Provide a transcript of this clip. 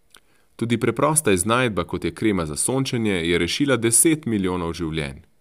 Tudi preprosta iznajdba, kot je krema za sončenje, je rešila deset milijonov življenj.